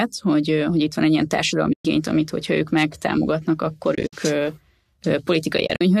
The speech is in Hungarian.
hogy, hogy itt van egy ilyen társadalmi igényt, amit hogyha ők megtámogatnak, akkor ők ö, ö, politikai előnyhöz